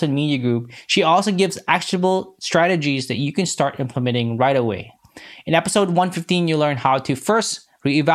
Media Group. She also gives actionable strategies that you can start implementing right away. In episode 115, you learn how to first